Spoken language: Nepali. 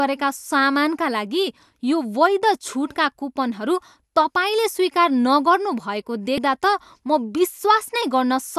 गरेका सामानका लागि यो वैध छुटका कुपनहरू तपाईँले स्वीकार नगर्नु भएको देख्दा त म विश्वास नै गर्न